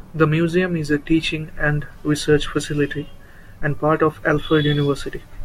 The museum is a teaching and research facility, and part of Alfred University.